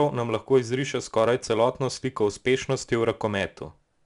nam lahko izriše skoraj celotno sliko uspešnosti v rokometu.